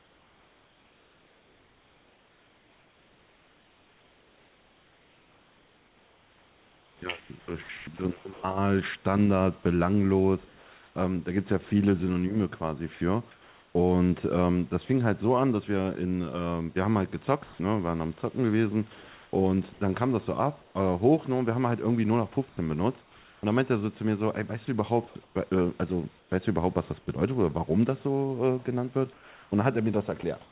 Ja, so, so normal, Standard, belanglos. Ähm, da gibt es ja viele Synonyme quasi für. Und ähm, das fing halt so an, dass wir in, ähm, wir haben halt gezockt, ne, waren am Zocken gewesen. Und dann kam das so ab, äh, hoch, ne, und wir haben halt irgendwie nur noch 15 benutzt. Und dann meinte er so zu mir so, ey, weißt du überhaupt, äh, also weißt du überhaupt, was das bedeutet oder warum das so äh, genannt wird? Und dann hat er mir das erklärt.